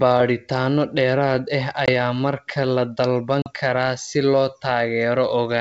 Baadhitaano dheeraad ah ayaa markaa la dalban karaa si loo taageero